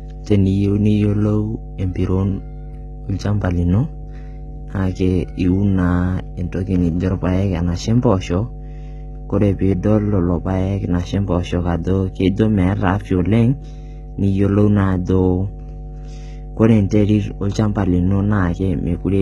Teniyeu niyolou empiron olchamba lino naake iun naa entoki nijo irpaek anashe mboosho kore piidol lelo irpaek anashe mboosho ajo kijo meeta afya oleng' niyolou naa ajo kore enterit olchamba lino naake mekure